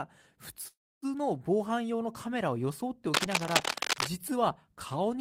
普通の防犯用のカメラを装っておきながら、実は顔